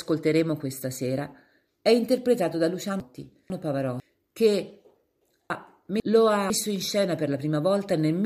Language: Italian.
ascolteremo questa sera è interpretato da Luciano Pavarotti, che lo ha messo in scena per la prima volta nel